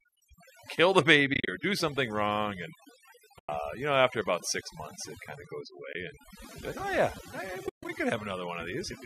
kill the baby or do something wrong, and uh, you know, after about six months, it kind of goes away, and you're like, oh yeah, we we could have another one of these. Could do